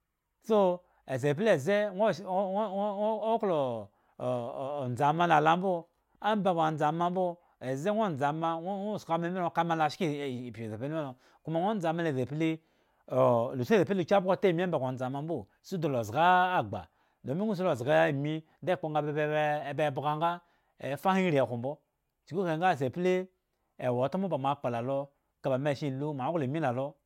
so sapli eze nwo nwo oo ndza ama la lombo amba ma ndza ama mbo eze nwo ndza ama mbo nwo ka ama shka ifpi sapli mi lo kuma nwo ndza ama la sapli o lo si sapli oo si sapli chi abgo ta ami omba go ndza mboo si do lo zga agba domin nwo lo zga ami te kpo nga ebebe bga nga efa han ri khwo mbo chuku ekahe nga sapli ewo otmo ba ma kpo la lo kaba shen lu ma nglo ami la lo.